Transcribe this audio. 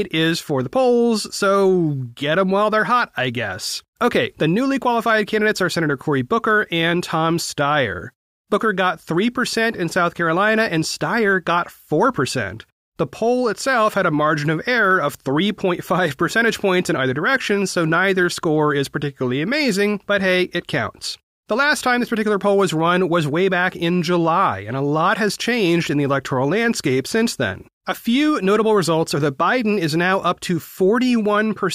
is for the polls, so get them while they're hot, I guess. Okay, the newly qualified candidates are Senator Cory Booker and Tom Steyer. Booker got 3% in South Carolina and Steyer got 4%. The poll itself had a margin of error of 3.5 percentage points in either direction, so neither score is particularly amazing, but hey, it counts. The last time this particular poll was run was way back in July, and a lot has changed in the electoral landscape since then. A few notable results are that Biden is now up to 41%